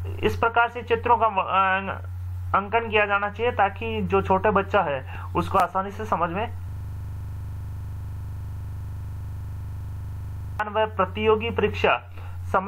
इस प्रकार से चित्रों का अंकन किया जाना चाहिए ताकि जो छोटे बच्चा है उसको आसानी से समझ में ज्ञान व प्रतियोगी परीक्षा संबंधी